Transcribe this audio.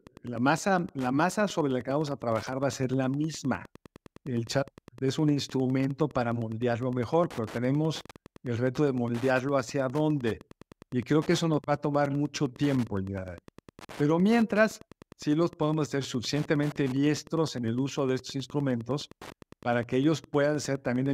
la masa, la masa sobre la que vamos a trabajar va a ser la misma. El chat es un instrumento para moldearlo mejor, pero tenemos el reto de moldearlo hacia dónde. Y creo que eso nos va a tomar mucho tiempo Pero mientras, sí los podemos hacer suficientemente diestros en el uso de estos instrumentos para que ellos puedan ser también el